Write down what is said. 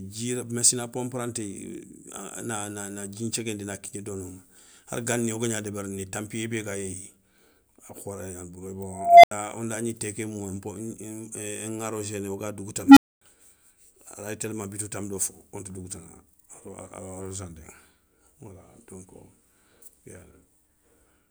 dji machine à pompe ranti na dji na ken thiengendi na kigna donoŋa hari gani wogagna débérini, tanpiyé bé gayéyi a khoré gnani bourou. Woy bon wondagni té ké mouma ŋaroséné, woga dougoutana, aray télé ma bito tami do fo wonta dougoutana, arosandé wala donko ké yani.